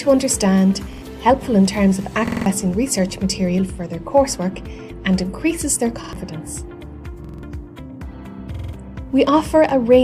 to understand, helpful in terms of accessing research material for their coursework, and increases their confidence. We offer a range